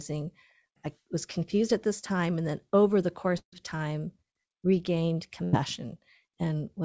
realizing I was confused at this time. And then over the course of time, regained compassion and